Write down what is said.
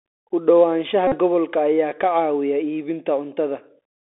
U dhawaanshaha gobolka ayaa ka caawiya iibinta cuntada.